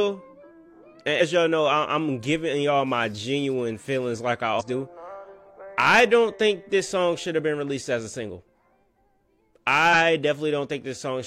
and as y'all know, I, am giving y'all my genuine feelings like I do. I don't think this song should have been released as a single. I definitely don't think this song